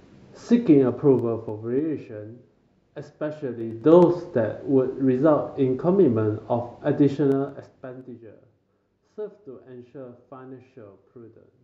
seeking approval for variation especially those that would result in commitment of additional expenditure serve to ensure financial prudent